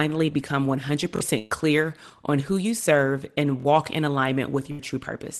become 100% clear on who you serve and walk in alignment with your true purpose?